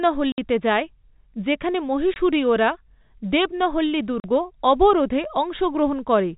দেবনহল্লিতে যায়, যেখানে মহীশূরীয়রা দেবনহল্লি দুর্গ অবরোধে অংশগ্রহণ করে।